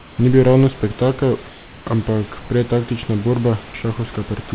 Ni bil ravno spektakel, ampak prej taktična borba, šahovska partija.